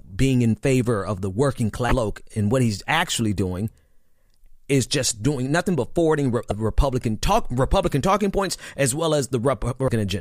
being in favor of the working class bloke. And what he's actually doing is just doing nothing but forwarding re- Republican talk, Republican talking points as well as the rep- Republican agenda